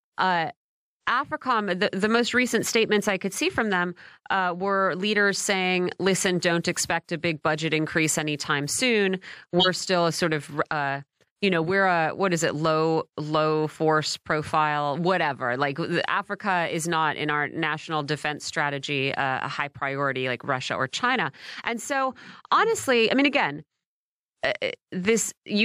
uh, AFRICOM, the, the most recent statements I could see from them uh, were leaders saying, listen, don't expect a big budget increase anytime soon. We're still a sort of, uh, you know, we're a, what is it, low, low force profile, whatever. Like Africa is not in our national defense strategy uh, a high priority like Russia or China. And so, honestly, I mean, again, uh, this you